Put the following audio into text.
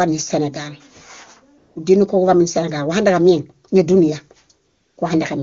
niseneġaa. Kúdinko kuḃami niseneġaa kuhandeġamieŋ níduniya. Kuhandeġamieŋ